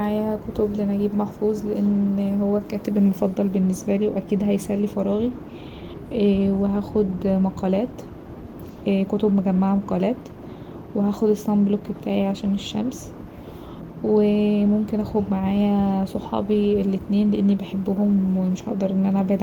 معايا كتب لنجيب محفوظ لأن هو الكاتب المفضل بالنسبالي واكيد هيسلي فراغي وهاخد مقالات كتب مجمعه مقالات وهاخد الصن بلوك بتاعي عشان الشمس وممكن اخد معايا صحابي الاتنين لأني بحبهم ومش هقدر ان انا ابعد